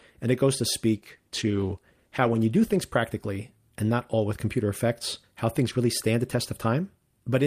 And it goes to speak to how, when you do things practically and not all with computer effects, how things really stand the test of time. But